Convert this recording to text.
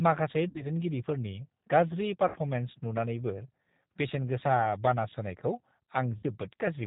माखासे दैदेनगिरिफोरनि गाज्रि पार्फरमेन्स नुनानैबो बेसेन गोसा बनास होनायखौ आं जोबोद गाज्रि